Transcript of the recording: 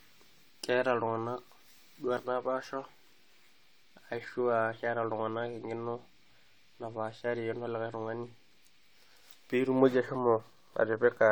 keeta iltung'anak induat naapasha ashu aa keeta iltung'anak eng'eno napaashari tenolikae tung'ani piitumoki ashomo atipika